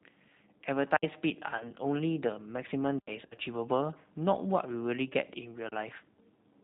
advertised speed are only the maximum that is achievable not what you really get in real life